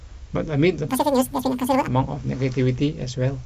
but amid the positive news there's been a considerable amount of negativity as well